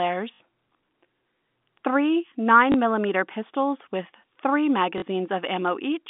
flares, three nine-millimeter pistols with three magazines of ammo each,